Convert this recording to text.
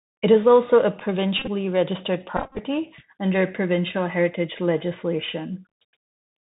It is also a Provincially Registered Property under provincial heritage legislation.